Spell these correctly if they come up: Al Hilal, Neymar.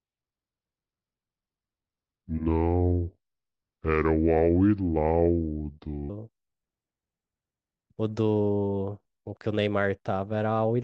Não. Era o Al Hilal, o do O do. O que o Neymar tava era Al